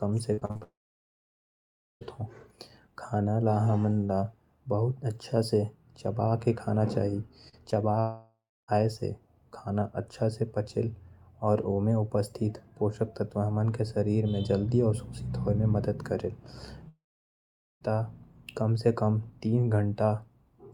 कम से कम लेथो। मै खाना ला एकदम चबा के खा थो। चबा खाए से खाना अच्छा से पच जायल। मैं बहुत आराम से खाना खा